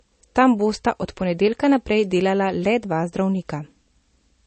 Tam bosta od ponedeljka naprej delala le dva zdravnika.